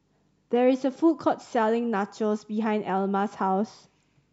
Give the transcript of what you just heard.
there is a food court selling Nachos behind Elma's house